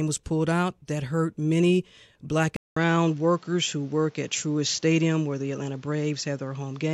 was pulled out, that hurt many black and brown workers who work at Truist Stadium, where the Atlanta Braves have their home